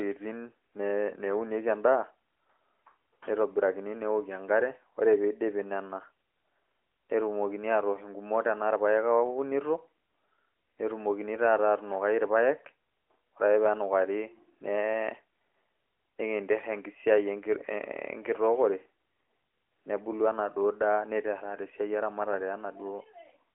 wuejitin neewunieki endaa nitobirakini ineewokie enkare ore piidipi nena netumokini aatosh ingumot tenaa irpayek aunito netumokini taata aatunukai irpayek ore ake peenukari ninkinterr enkisiai enkitookore nebulu enaduo daa niterr taata esiai eramatare enaduo